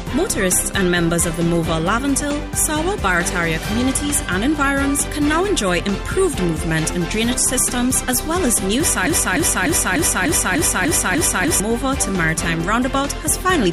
Motorists and members of the Morvant Laventille, Sawa Barataria communities and environs can now enjoy improved movement and drainage systems as well as new sidewalks Mova to Maritime Roundabout has finally